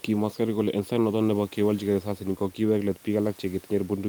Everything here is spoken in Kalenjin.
Kimwa asikarik kole en sait noton nebo kewolchigei risasinik, ko kiwek let biik alak che kitinye